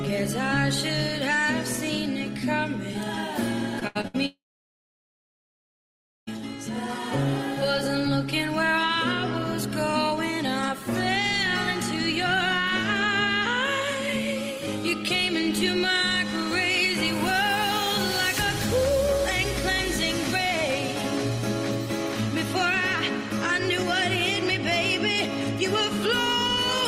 Guess I should have seen it coming, caught me